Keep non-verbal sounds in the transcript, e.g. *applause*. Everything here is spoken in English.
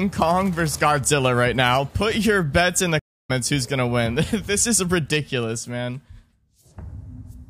Kong versus Godzilla right now. Put your bets in the comments who's gonna win. *laughs* this is ridiculous, man.